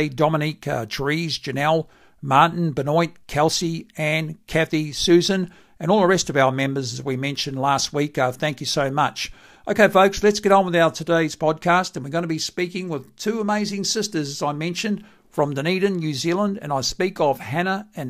Dominique, uh, Therese, Janelle, Martin, Benoit, Kelsey, Anne, Kathy, Susan, and all the rest of our members, as we mentioned last week. Uh, thank you so much. Okay, folks, let's get on with our today's podcast. And we're going to be speaking with two amazing sisters, as I mentioned, from Dunedin, New Zealand. And I speak of Hannah and